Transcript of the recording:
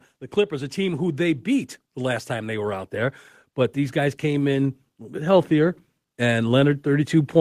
the Clippers, a team who they beat the last time they were out there. But these guys came in a little bit healthier, and Leonard, 32 points.